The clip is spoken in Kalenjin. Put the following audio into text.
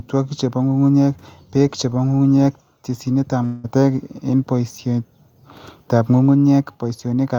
amitwogik che po ng'ung'unyek ,peek che po ng'ung'unyek, tesyinetap ng'atateek eng', poisyetap ng'ung'unyek; poisyonikap